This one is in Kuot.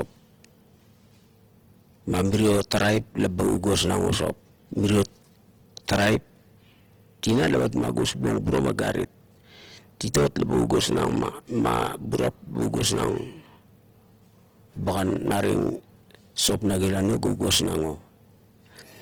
ma mirio taraip la ba ugosmeng o sop ma burap agarit, tatot ga ba ugosmeng ma burap ga ugosmeng bagen naring sop na kilan nau ga ugosmeng o